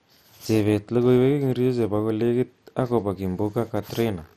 Chebet logoiwek ingircho chebo kolekit akobo Kimbunga Katrina